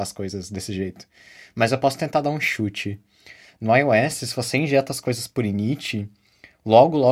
as coisas desse jeito. Mas eu posso tentar dar um chute. No iOS, se você injeta as coisas por init, logo logo